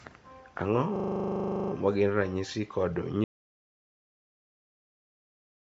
Ang'o ma gin ranyisi kod Hallermann